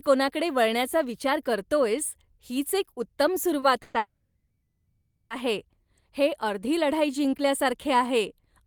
दृष्टिकोनाकडे वळण्याचा विचार करतोयस हीच एक उत्तम सुरुवात आहे. हे अर्धी लढाई जिंकल्यासारखे आहे